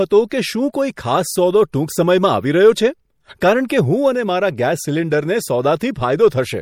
હતો કે શું કોઈ ખાસ સોદો ટૂંક સમયમાં આવી રહ્યો છે કે શું. કારણ કે હું અને મારા ગેસ સિલિન્ડરને સોદાથી ફાયદો થશે!